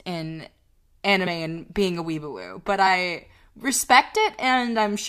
in anime and being a weeaboo, but I respect it and I'm